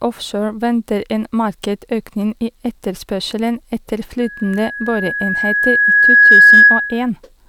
Offshore venter en markert økning i etterspørselen etter flytende boreenheter i 200 1.